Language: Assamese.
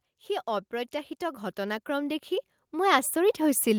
সেই অপ্ৰত্যাশিত ঘটনাক্ৰম দেখি মই আচৰিত হৈছিলোঁ।